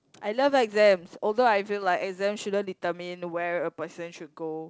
I love exams although I feel like exams shouldn't determine where a person should go